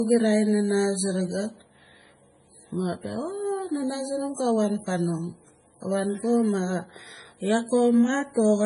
ga ra ain nana surugu ma ka piaat oh nana sunum ka wan fanong ka wan ko maa kaa iayako xa mat or